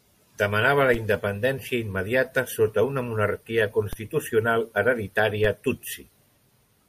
Demanava la independència immediata sota una monarquia constitucional hereditària tutsi.